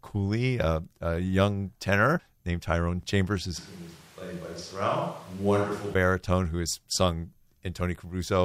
Cooley, uh, a young tenor named Tyrone Chambers, is going to play Buddy Sorrell, wonderful baritone who has sung and Tony Caruso